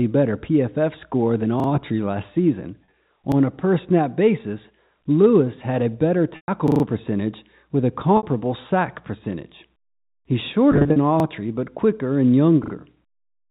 better PFF score than Autry last season. On a per snap basis, Lewis had a better tackle percentage with a comparable sack percentage. He's shorter than Autry, but quicker and younger.